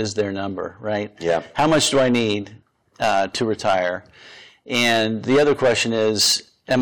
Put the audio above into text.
is their number, right? Yeah. How much do I need uh, to retire? And the other question is, am